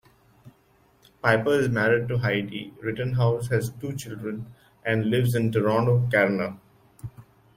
Pyper is married to Heidi Rittenhouse, has two children, and lives in Toronto, Canada.